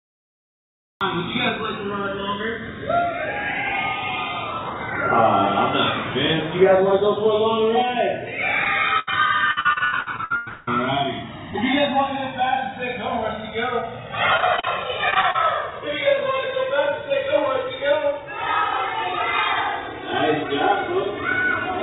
line, would you guys like to ride longer? Uh, I'm not convinced. You guys want to go for a longer ride? All righty. If you guys want to go faster, say go, horsey, go. Go, horsey, go! If you guys want to go faster, say go, horsey, go. Go, horsey, go! Nice job, folks.